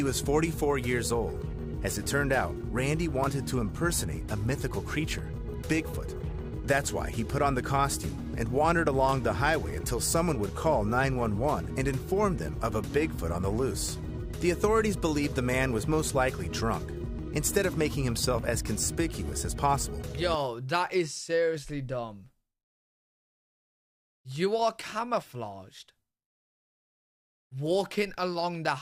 was 44 years old as it turned out, Randy wanted to impersonate a mythical creature, Bigfoot. That's why he put on the costume and wandered along the highway until someone would call 911 and inform them of a Bigfoot on the loose. The authorities believed the man was most likely drunk, instead of making himself as conspicuous as possible. Yo, that is seriously dumb. You are camouflaged. Walking along the